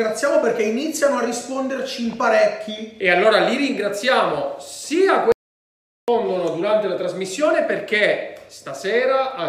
ringraziamo perché iniziano a risponderci in parecchi. E allora li ringraziamo sia quelli rispondono durante la trasmissione perché stasera,